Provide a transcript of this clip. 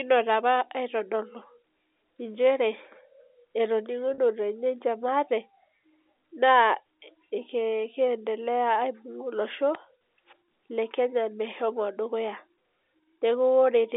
apa aitodolu injere, etoning'unote ninche maate, naa keendelea aitutum olosho, le Kenya meshomo dukuya. Neeku ore